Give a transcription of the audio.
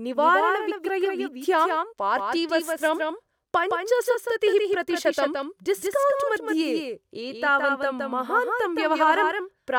निवारणविक्रयवीथ्यां पार्टीवस्त्रं पञ्चसप्ततिः प्रतिशतं डिस्कौण्ट् मध्ये एतावन्तं महान्तं व्यवहारं